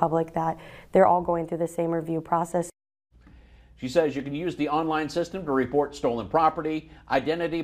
public that they're all going through the same review process. She says you can use the online system to report stolen property, identity,